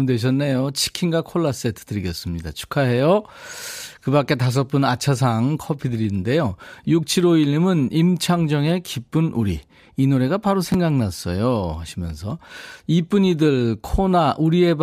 당첨되셨네요. 치킨과 콜라 세트 드리겠습니다. 축하해요. 그 밖에 다섯 분 아차상 커피 드리는데요. 6751님은 임창정의 기쁜 우리. 이 노래가 바로 생각났어요. 하시면서 이쁜이들 코나 우리의